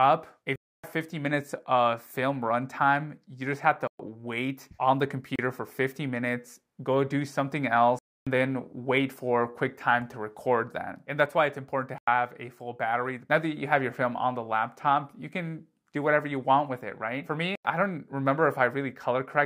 up. If 50 minutes of film runtime, you just have to wait on the computer for 50 minutes go do something else and then wait for quick time to record then. And that's why it's important to have a full battery. Now that you have your film on the laptop, you can do whatever you want with it, right? For me, I don't remember if I really color corrected